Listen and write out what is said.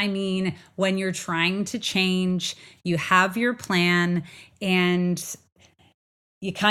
I mean when you're trying to change, you have your plan and you kind